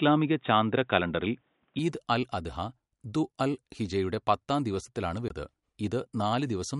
ഇസ്ലാമിക ചാന്ദ്ര കലണ്ടറിൽ, ഈദ് അൽ അദ്ഹ, ദു അൽ ഹിജ്ജയുടെ പത്താം ദിവസത്തിലാണ് വരുന്നത്, ഇത് നാല് ദിവസം